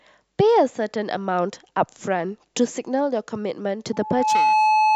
pay a certain amount upfront to signal your commitment to the purchase